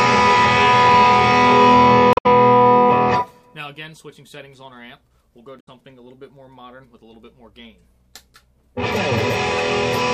settings on our amp, we'll go something a little bit more modern with a little bit more gain.